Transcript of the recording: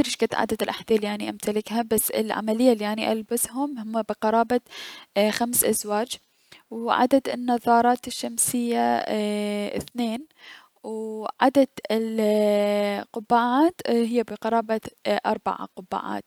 ادري شكد عدد الأحذية الي اني امتلكها بي العملية الي اني البسهم هم بقرابة خمس ازواج، و عدد النظارات الشمسية اثنين و عدد ال اي- قبعات هي بقرابة اي- اربعة قبعات.